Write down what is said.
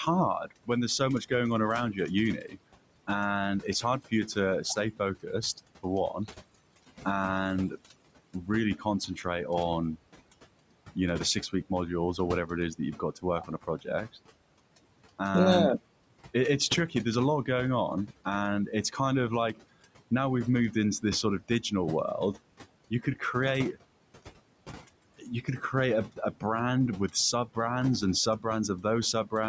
hard when there's so much going on around you at uni, and it's hard for you to stay focused for one, and really concentrate on, you know, the six week modules or whatever it is that you've got to work on a project. And yeah it, it's tricky. There's a lot going on, and it's kind of like now we've moved into this sort of digital world. You could create you could create a, a brand with sub brands and sub brands of those sub